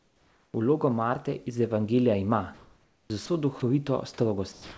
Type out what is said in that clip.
Vlogo Marte iz Evangelija ima, z vso duhovito strogostjo.